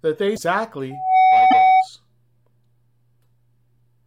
that they exactly like boss.